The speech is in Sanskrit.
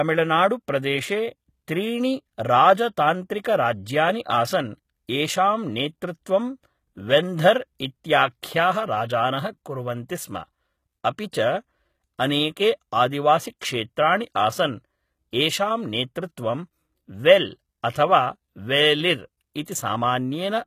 प्राचीनतमिळनाडुप्रदेशे त्रीणि राजतान्त्रिकराज्यानि आसन्, येषां नेतृत्वं वेन्धर् इत्याख्याः राजानः कुर्वन्ति स्म, अपि च अनेके आदिवासिक्षेत्राणि आसन्, येषां नेतृत्वं वेल् अथवा वेलिर् इति सामान्येन